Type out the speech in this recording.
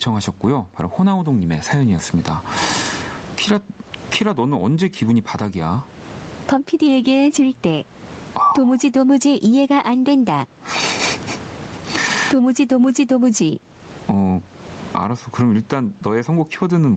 요청하셨고요. 바로 호나우동님의 사연이었습니다. 키라, 키라 너는 언제 기분이 바닥이야? 범피디에게 줄 때. 아. 도무지 도무지 이해가 안 된다. 도무지 도무지 도무지. 어, 알았어. 그럼 일단 너의 선곡 키워드는